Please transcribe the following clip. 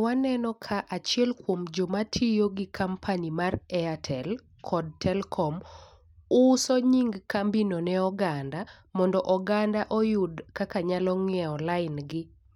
waneno ka achiel kuom joma tiyo gi company mar airtel kod telkom uso nying kambi no ne oganda mondo oganda oyud kaka nyalo nyiewo lain gi